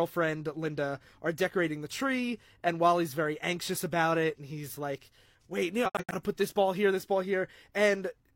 girlfriend Linda are decorating the tree and Wally's very anxious about it and he's like wait, no, I got to put this ball here, this ball here. And